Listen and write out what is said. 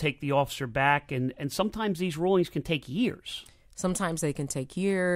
take the officer back and and sometimes these rulings can take years. Sometimes they can take years,